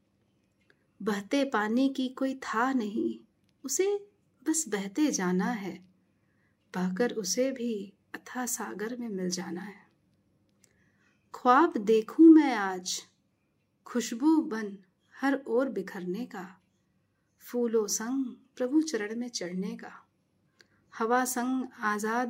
बहते पानी की कोई था नहीं उसे बस बहते जाना है बहकर उसे भी अथा सागर में मिल जाना है ख्वाब देखूं मैं आज खुशबू बन हर ओर बिखरने का फूलों संग प्रभु चरण में चढ़ने का हवा संग आज़ाद